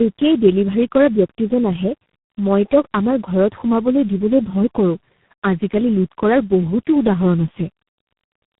যেতিয়াই ডেলিভাৰী কৰা ব্যক্তিজন আহে, মই তেওঁক আমাৰ ঘৰত সোমাবলৈ দিবলৈ ভয় কৰো। আজিকালি লুট কৰাৰ বহুতো উদাহৰণ আছে।